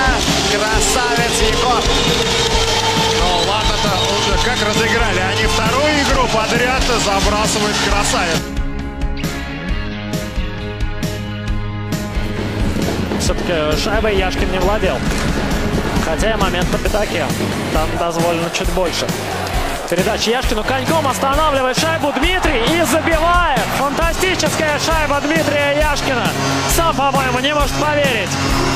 отбрасывает красавец. Все-таки шайбой Яшкин не владел. Хотя и момент на пятаке. Там дозволено чуть больше. Передача Яшкину коньком останавливает шайбу Дмитрий и забивает. Фантастическая шайба Дмитрия Яшкина. Сам, по-моему, не может поверить.